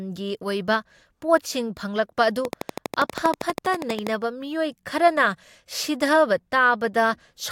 ꯑꯣꯏꯕ ꯄꯣꯠꯁꯤꯡ ꯐꯪꯂꯛꯄ ꯑꯗꯨ ꯑꯐ ꯐꯠꯇ ꯅꯩꯅꯕ ꯃꯤꯑꯣꯏ ꯈꯔꯅ ꯁꯤꯙꯕ ꯇꯥꯕꯗ